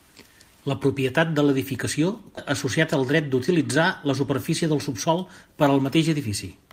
La propietat de l'edificació associat el dret d'utilitzar la superfície del subsòl per al mateix edifici.